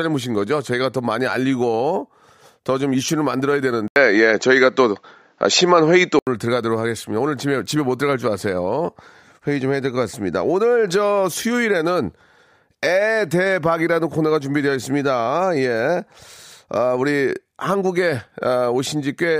잘못인 거죠. 저희가 더 많이 알리고 더 좀 이슈를 만들어야 되는데 예, 저희가 또 아, 심한 회의 또 오늘 들어가도록 하겠습니다. 오늘 집에 집에 못 들어갈 줄 아세요. 회의 좀 해야 될 것 같습니다. 오늘 저 수요일에는 애 대박이라는 코너가 준비되어 있습니다. 예. 아, 우리 한국에 아, 오신 지꽤